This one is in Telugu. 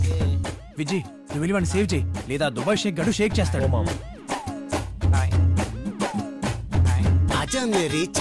के విజయ్ నువ్వు వెళ్ళి వాడిని సేవ్ చేయి లేదా దుబాయ్ షేక్ గడు షేక్ చేస్తాడు మామ आजा मेरी